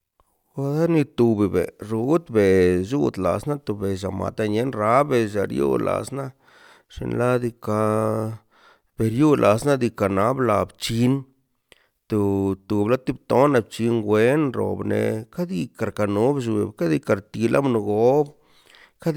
oanitu bebe xootbə nata bella rat abell a rio lasna xinladika birionazna kanabla chin tu tu laple tone bc̱hin wen ro one kadidrka nar nome e kartina nobo